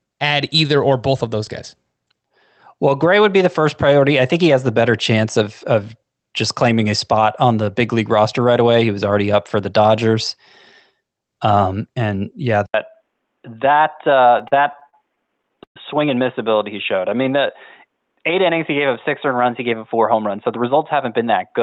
add either or both of those guys? Well, Gray would be the first priority. I think he has the better chance of of just claiming a spot on the big league roster right away. He was already up for the Dodgers. Um, and yeah, that that uh, that swing and miss ability he showed. I mean, the eight innings he gave up six earned runs, he gave up four home runs. So the results haven't been that good. But to come